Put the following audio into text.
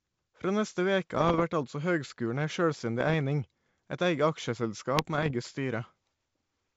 Frå neste veke av vert altså høgskulen ei sjølvstendig eining, eit eige aksjeselskap med eige styre.